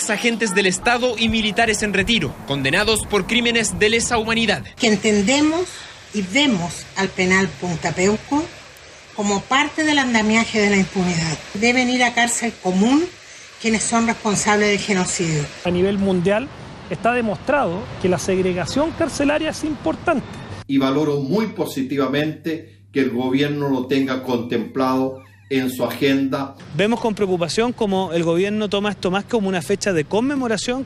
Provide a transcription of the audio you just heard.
ex agentes del Estado y militares en retiro, condenados por crímenes de lesa humanidad. Que entendemos y vemos al penal Punta Peuco como parte del andamiaje de la impunidad. Deben ir a cárcel común quienes son responsables del genocidio. A nivel mundial está demostrado que la segregación carcelaria es importante. Y valoro muy positivamente que el gobierno lo tenga contemplado en su agenda. Vemos con preocupación cómo el gobierno toma esto más como una fecha de conmemoración,